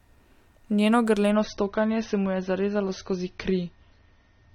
Njeno grleno stokanje se mu je zarezalo skozi kri.